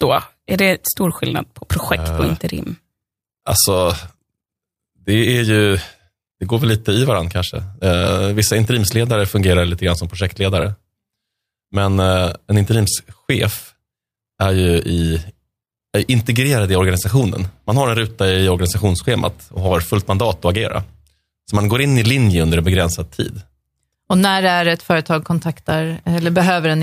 då? Är det stor skillnad på projekt och eh, interim? Alltså, det är ju, det går väl lite i varandra kanske. Eh, vissa interimsledare fungerar lite grann som projektledare men eh, en interimschef är ju i, är integrerad i organisationen. Man har en ruta i organisationsschemat och har fullt mandat att agera. Så man går in i linje under en begränsad tid. Och när är ett företag kontaktar eller behöver en